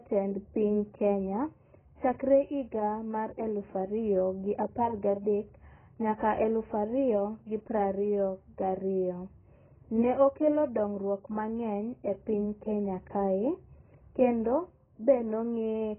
jatend piny Kenya chakre higa mar elufalariyo gi par ga dek, nyaka elufariyo gi prariyo gi ariyo, ne okelo dongruok mang'eny e piny Kenya kae, kendo be nong'eye